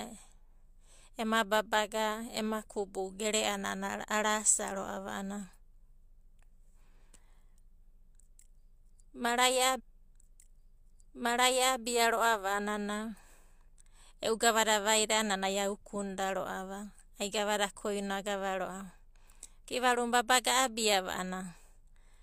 ema babaga ema kubu gere'anana arasa ro'ava. Mora'i a'abia ro'ava a'ana e'u gavada vaida a'ana ai aukunda ro'ava, ai gavada koino agava ro'ava. I'ivaru na babaga a'abiava a'ana